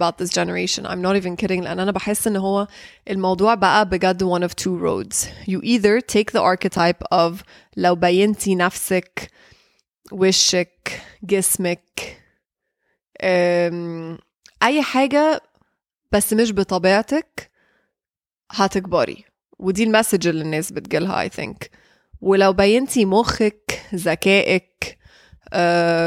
about this generation. I'm not even kidding لأن أنا بحس إن هو الموضوع بقى بجد one of two roads. You either take the archetype of لو بينتي نفسك وشك جسمك أي حاجة بس مش بطبيعتك هتكبري ودي المسج اللي الناس بتجيلها I think ولو بينتي مخك ذكائك